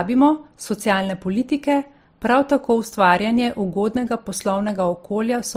socialne politike, prav tako ustvarjanje ugodnega poslovnega okolja